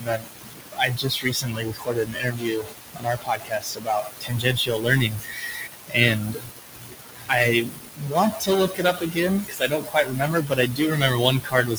then I just recently recorded an interview on our podcast about tangential learning, and I want to look it up again because I don't quite remember, but I do remember one card was